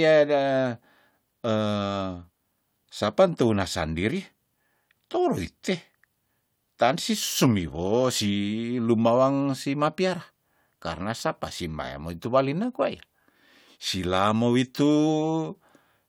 kaya dah sapan tuna sandiri toroite tansi sumiwo si lumawang simapiara karna sapa simae moitu walina kwa yah silamou itu